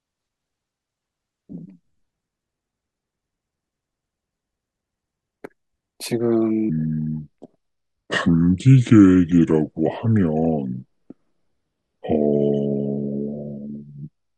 지금 단기 계획이라고 하면, 어,